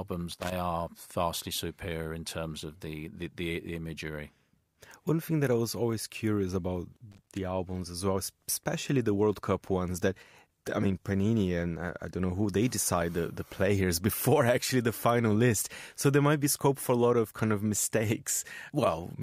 albums, they are vastly superior in terms of the, the, the imagery. One thing that I was always curious about the albums as well, especially the World Cup ones, that I mean, Panini and I, uh, I, don't know who they decide the, the players before actually the final list. So there might be scope for a lot of kind of mistakes. Well,